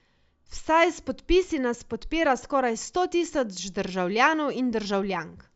Vsaj s podpisi nas podpira skoraj sto tisoč državljanov in državljank.